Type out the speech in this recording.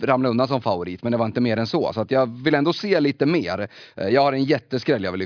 ramla undan som favorit, men det var inte mer än så. Så att jag vill ändå se lite mer. Eh, jag har en jätteskräll jag vill